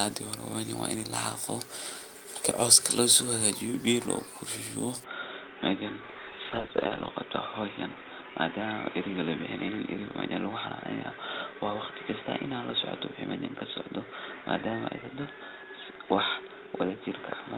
dhaqan oo dhaqaalaha bulshada horumariya. Ninkaasi wuxuu astaan u yahay dadaal iyo is xilqaamid uu muwaadin u sameeyo bulshadiisa si